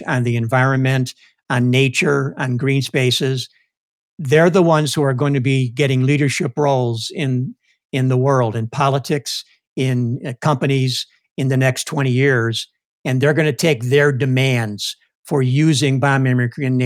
on the environment, on nature, on green spaces. They're the ones who are going to be getting leadership roles in in the world, in politics, in uh, companies in the next 20 years, and they're going to take their demands for using biomimicry in